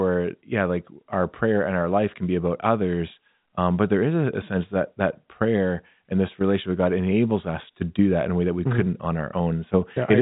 where yeah, like our prayer and our life can be about others um, but there is a, a, mm-hmm. sense that that prayer and this relationship with God enables us to do that in a way that we mm-hmm. couldn't on our own. So yeah, it I